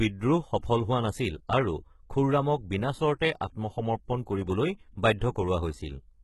বিদ্ৰোহ সফল হোৱা নাছিল আৰু খুৰ্ৰামক বিনাচৰ্তে আত্মসমৰ্পণ কৰিবলৈ বাধ্য কৰোৱা হৈছিল৷